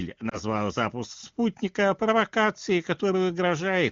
назвал запуск спутника провокацией, которая угрожает